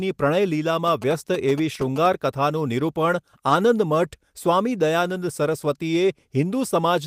પ્રણયલીલામાં વ્યસ્ત એવી શૃગાંર કથાનું નિરૂપણ આનંદ મઠ સ્વામી દયાનંદ સરસ્વતીએ હિંદુ સમાજના